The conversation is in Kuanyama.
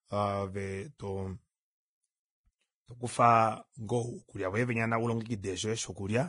ove to tokufa ngoo ukalya voye venya ulongekide shoye shokulya